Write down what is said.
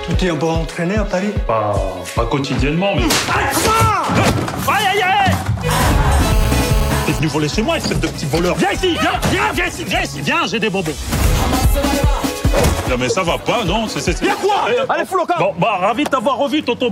Tu est un bon entraîné à Paris pas, pas quotidiennement, mais. Aïe, aïe, aïe T'es venu voler chez moi, espèce de petit voleur Viens ici, viens, viens, ici, viens ici, viens, j'ai des bonbons Non, mais ça va pas, non Viens quoi Allez, fous le camp Bon, bah, ravi de t'avoir revu, Toto,